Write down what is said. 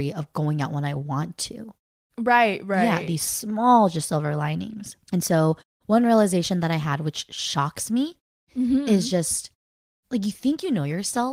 of going out when I want to. Right, right. Yeah, these small just silver linings. And so one realization that I had which shocks me mm-hmm. is just like you think you know yourself,